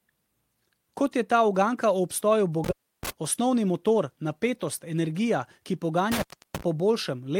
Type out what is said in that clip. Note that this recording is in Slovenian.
Kot je ta uganka o obstoju boga, osnovni motor, napetost, energija, ki poganja po boljšem,